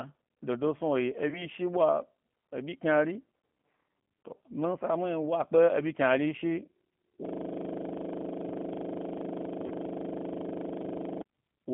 dodo snu wo yi shi ɓwa kynari minsa muhni wa kpe ebyi kynari shi, wo